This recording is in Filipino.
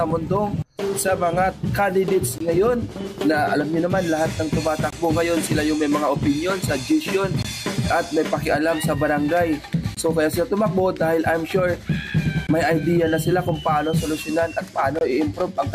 Tamundong sa mga candidates ngayon na alam niyo naman lahat ng tumatakbo ngayon sila yung may mga opinion, suggestion at may pakialam sa barangay. So kaya sila tumakbo dahil I'm sure may idea na sila kung paano solusyonan at paano i-improve ang